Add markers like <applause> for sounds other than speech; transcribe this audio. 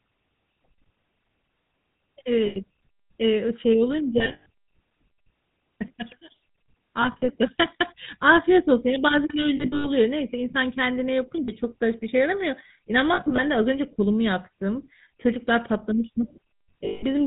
Evet, e, şey olunca afiyet olsun. <laughs> Afiyet olsun ya bazen öyle de oluyor. Neyse insan kendine yapınca çok da bir şey yaramıyor. İnanmazsın ben de az önce kolumu yaktım. Çocuklar patlamış mısır. bizim